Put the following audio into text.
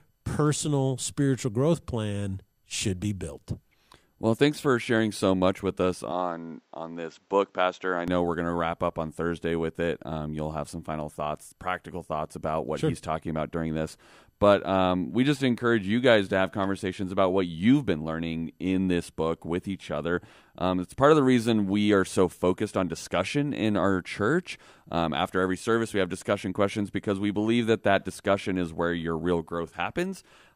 personal spiritual growth plan should be built. Well, thanks for sharing so much with us on on this book, Pastor. I know we're going to wrap up on Thursday with it. Um, you'll have some final thoughts, practical thoughts about what sure. he's talking about during this. But um, we just encourage you guys to have conversations about what you've been learning in this book with each other. Um, it's part of the reason we are so focused on discussion in our church. Um, after every service, we have discussion questions because we believe that that discussion is where your real growth happens.